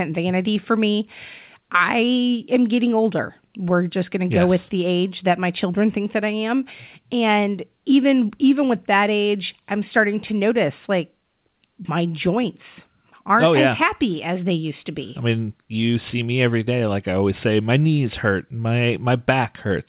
vanity for me. I am getting older. We're just going to go yes. with the age that my children think that I am. And even even with that age, I'm starting to notice like my joints aren't oh, yeah. as happy as they used to be. I mean, you see me every day like I always say my knees hurt, my my back hurts